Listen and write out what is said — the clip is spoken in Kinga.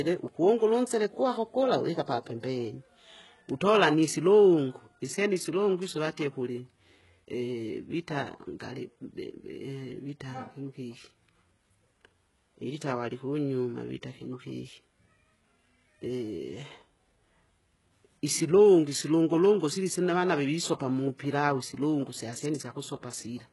ukunguunsele kwako kula uvika papembeni, utola nisilungu, isyeni isirungu isyo watie kuli, vita ngali mbebe wita kinu kiki? Ilitawa walikunyuma vita kinu kiki isirungu isirungurungu sili sinavana vevisopa mupilau isirungu syasyene syakusopa sila.